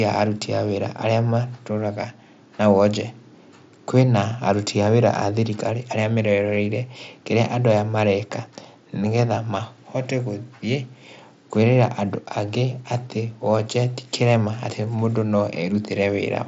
ya aruti a wĩra, arĩa matũraga na wonje. Kwĩna aruti a wĩra a thirikari arĩa meroreire kĩrĩa andũ aya mareka, nĩgetha mahote gũthiĩ kwĩrĩra andũ angĩ atĩ wonje tĩ kĩrema atĩ mũndũ no erutĩre wĩra